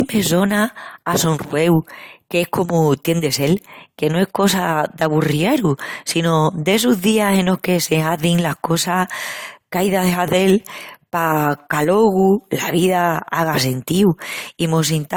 me sona a sonrueu, qu'es comu tien de sel, que no es cosa d'aburrieru sino d'essus días enos que se hazin las cosas qu'ai de hazel pa qu'alogu la vida haga sentíu i mos